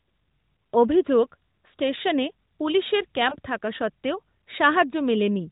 অভিযোগ, স্টেশনে পুলিশের ক্যাম্প থাকা সত্ত্বেও, সাহায্য মেলেনি